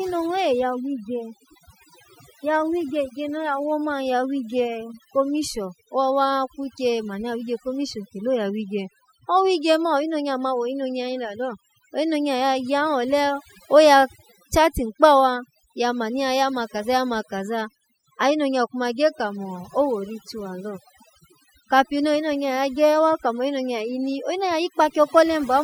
nongo oye ya wigye ya wigye, igye noya wo man ya wigye ko misho, owa wa kwikye manu ya wigye ko mishon kelo ya wigye owigye man oyinonya ma woyino nya hin lalo oyi nonya ya ya hin ole, oya-charting kpawa, ya manu ya ya ma kaza, ya ma kaza ayinonya kuma gye kamo owo ritual lo kapi noyinonya ya gye owa kamo oyinonya yini? Oyinonya yikpakyo kole hin, ba wai